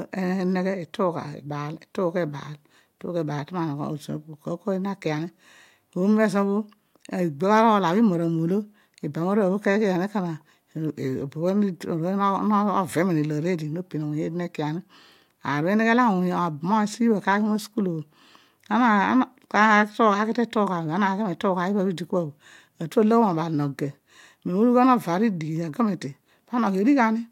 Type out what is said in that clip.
bho novim min loor eedi nekiani aar idighi olo obam oony ka ghi ma sukul obho amem atu aloghom mobal nege amem agometi notu moologhom mar ooy mogir podi odighani ogir bho pana oghi odighani